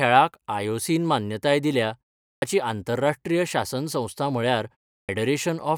खेळाक आयओसीन मान्यताय दिल्या, ताची आंतरराश्ट्रीय शासन संस्था म्हळ्यार 'फेडरेशन